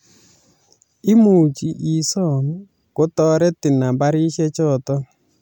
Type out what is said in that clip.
Imuchi isoom ketoretin nambarishechoto